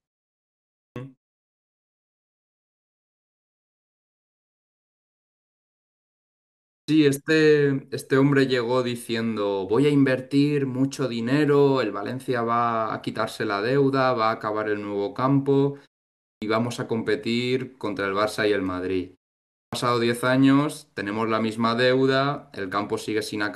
Mm. Sí, este, este hombre llegó diciendo, voy a invertir mucho dinero, el Valencia va a quitarse la deuda, va a acabar el nuevo campo y vamos a competir contra el Barça y el Madrid. Y pasado 10 años, tenemos la misma deuda, el campo sigue sin